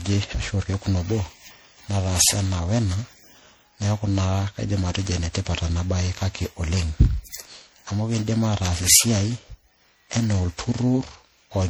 oje ashu ah orkekun obo, nataasa ena we ena. Neeku naa kaidim atejo enetipat ena bae kake oleng'. Amu kiidim ataas esiai enaa olturrur